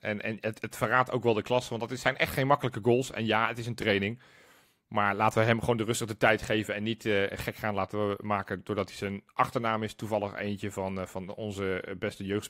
En, en het, het verraadt ook wel de klasse, want dat zijn echt geen makkelijke goals. En ja, het is een training. Maar laten we hem gewoon de de tijd geven en niet eh, gek gaan laten maken. Doordat hij zijn achternaam is toevallig eentje van, eh, van onze beste jeugdspeler